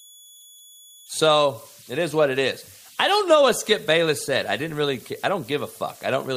so it is what it is. I don't know what Skip Bayless said. I didn't really, I don't give a fuck. I don't